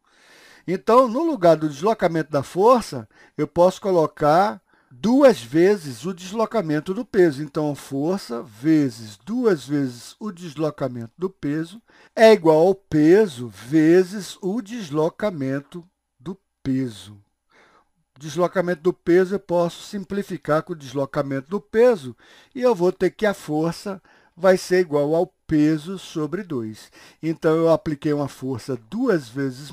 Então, no lugar do deslocamento da força, eu posso colocar duas vezes o deslocamento do peso. Então, a força vezes duas vezes o deslocamento do peso é igual ao peso vezes o deslocamento do peso. Deslocamento do peso eu posso simplificar com o deslocamento do peso e eu vou ter que a força vai ser igual ao peso sobre 2. Então, eu apliquei uma força duas vezes